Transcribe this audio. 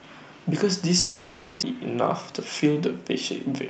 because this enough to fill